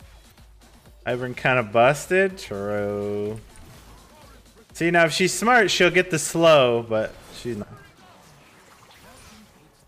I've been kind of busted? True. See, now if she's smart, she'll get the slow, but she's